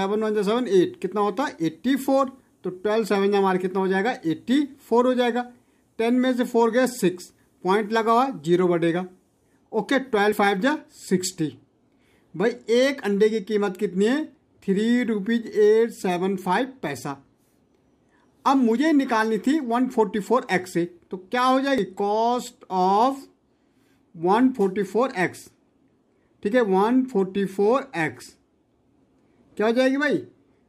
seven one जा seven eight कितना होता है एट्टी फोर तो ट्वेल्व सेवन जा हमारा कितना हो जाएगा एट्टी फोर हो जाएगा टेन में से फोर गया सिक्स पॉइंट लगा हुआ जीरो बढ़ेगा ओके ट्वेल्व फाइव जा सिक्सटी भाई एक अंडे की कीमत कितनी है three rupees eight seven five पैसा अब मुझे निकालनी थी 144x से तो क्या हो जाएगी कॉस्ट ऑफ 144x ठीक है 144x क्या हो जाएगी भाई